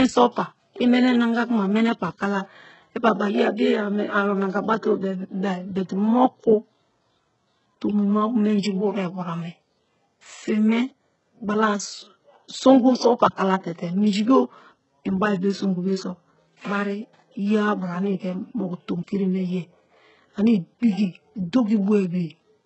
so pa i pa mene nanga kuma pa ka i pa be-e bere are onanga bate-o be-e but moku tomi ma menji buroi brame fi me gbala songu so pa kala tete minji bio simari sonhu be so bari yea bra ane moku i ke tomikiri me yeai ane igbigi dokibue biye